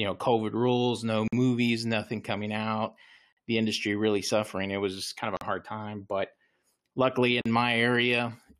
know COVID rules, no movies, nothing coming out, the industry really suffering. It was just kind of a hard time, but luckily in my area,